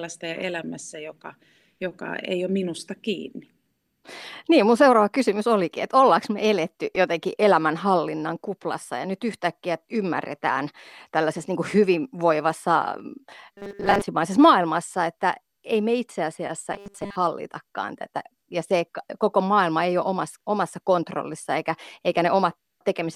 sellaista ja elämässä, joka, joka ei ole minusta kiinni. Niin, mun seuraava kysymys olikin, että ollaanko me eletty jotenkin elämänhallinnan kuplassa ja nyt yhtäkkiä ymmärretään tällaisessa niin kuin hyvinvoivassa mm, länsimaisessa maailmassa, että ei me itse asiassa itse hallitakaan tätä ja se koko maailma ei ole omassa, omassa kontrollissa eikä, eikä ne omat tekemiset